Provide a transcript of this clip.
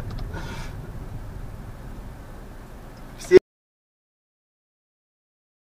Все